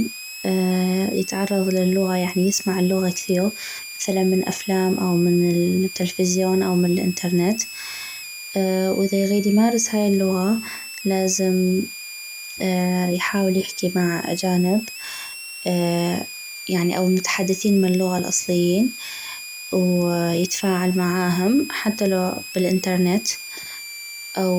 يتعرض للغة يعني يسمع اللغة كثيغ مثلا من افلام او من التلفزيون او من الانترنت اذا يغيد يمارس هاي اللغة لازم يحاول يحكي مع اجانب يعني او متحدثين من اللغة الاصليين ويتفاعل معاهم حتى لو بالانترنت او